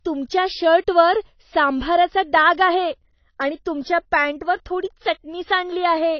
तुमच्या शर्टवर सांभाराचा डाग आहे आणि तुमच्या पॅन्टवर थोडी चटणी सांडली आहे.